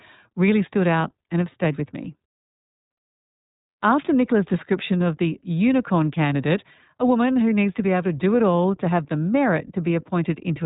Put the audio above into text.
really stood out and have stayed with me. After Nicola's description of the unicorn candidate, a woman who needs to be able to do it all to have the merit to be appointed into